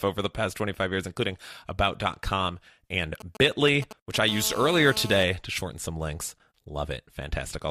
over the past 25 years, including About.com and Bitly, which I used earlier today to shorten some links. Love it. Fantastic all